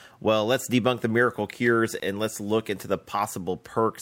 Well, let's debunk the miracle cures and let's look into the possible perks